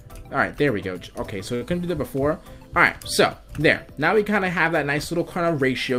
Alright, there we go. Okay, so I couldn't do that before. Alright, so there. Now we kind of have that nice little kind of ratio